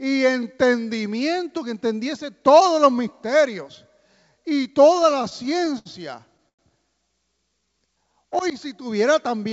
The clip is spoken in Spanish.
y entendimiento, que entendiese todos los misterios y toda la ciencia, hoy si tuviera también